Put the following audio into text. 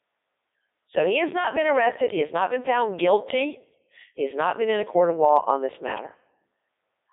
So he has not been arrested. He has not been found guilty. He has not been in a court of law on this matter.